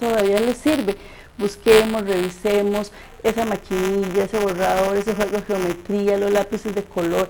todavía les sirve. Busquemos, revisemos esa maquinilla, ese borrador, ese juego de geometría, los lápices de color,